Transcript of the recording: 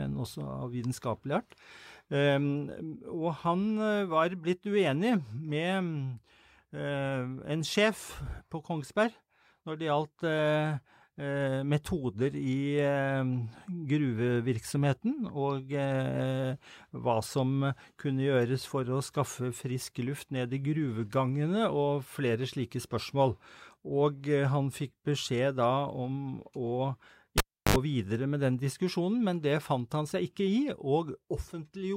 men også av vitenskapelig art. Ehm, og han eh, var blitt uenig med en sjef på Kongsberg når det gjaldt Eh, metoder i eh, gruvevirksomheten, og eh, hva som kunne gjøres for å skaffe frisk luft ned i gruvegangene, og flere slike spørsmål. Og han fikk beskjed da om å gå videre med den diskusjonen, men det fant han seg ikke i, og offentliggjorde